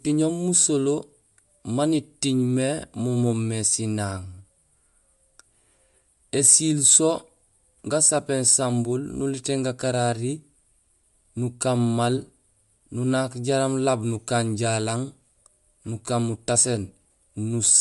Mutiiŋoom musolee maan itiiŋ mé mo moomé sinaaŋ. Ēsiil so gasapéén sambuun, nulitéén gakarari, nukaan maal, nunaak jaraam laab nukaan jalang, nukaan mutaséén nusa;